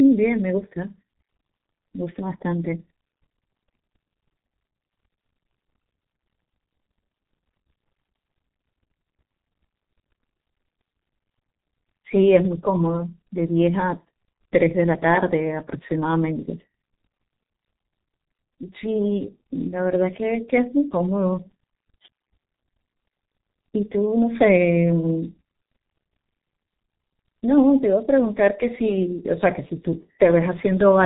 bien, me gusta, me gusta bastante. Sí, es muy cómodo, de 10 a 3 de la tarde aproximadamente. Sí, la verdad que, que es muy cómodo. Y tú, no sé, mm, no, te iba a preguntar que si, o sea, que si tú te ves haciendo a